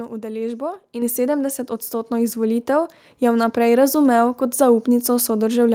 udeležbo in sedemdesetodstotno izvolitev je vnaprej razumel kot zaupnico sodržavljanov.